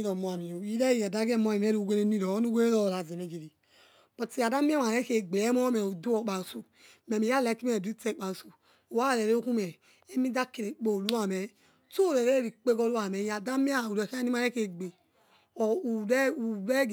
niro muamia iremikhadagie muam mentivere niro ony werera onazimeyere bult ikhadamie mir ekhaagbe emomeudokpaso memire liko meredyisekpasso ukhanero kume enida kerekpo irisme, surereikре gora meh ikiliada rearekhanimarekejbe or uregimeyere